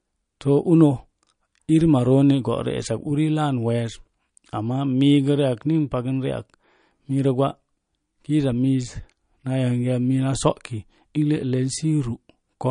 to uno ina ro bo'rə esan uri laan wees miigəriak ni m pagən riakgə miirəgwa’ kiiza miiz na yangi miina so'ki i le’ lensə ru’